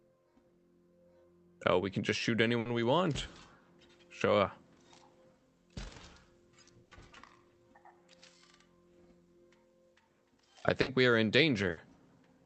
Oh, we can just shoot anyone we want. Sure. I think we are in danger.